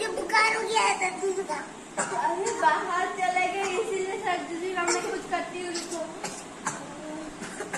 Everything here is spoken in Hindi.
बुखार हो गया है सर्दी जुकाम अभी बाहर